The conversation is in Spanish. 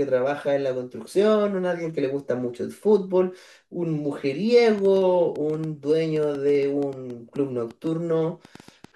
que trabaja en la construcción, un alguien que le gusta mucho el fútbol, un mujeriego, un dueño de un club nocturno.